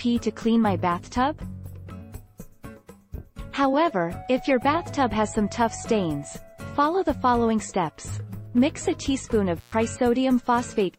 to clean my bathtub? However, if your bathtub has some tough stains, follow the following steps. Mix a teaspoon of trisodium phosphate